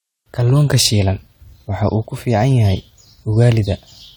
Kalluunka shiilan waxa uu ku fiican yahay ugalida